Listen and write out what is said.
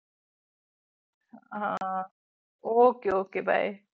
हाँ okay okay bye